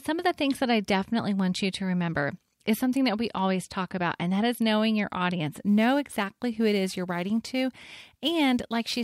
some of the things that I definitely want you to remember is something that we always talk about, and that is knowing your audience. Know exactly who it is you're writing to. And like she